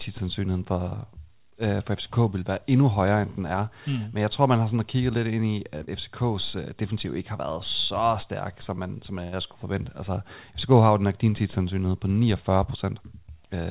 sheet sandsynligheden for, øh, for FCK ville være endnu højere, end den er. Mm. Men jeg tror, man har sådan kigget lidt ind i, at FCK's øh, defensiv ikke har været så stærk, som man, som man ellers skulle forvente. Altså, FCK har jo den her clean sheet sandsynlighed på 49 procent øh,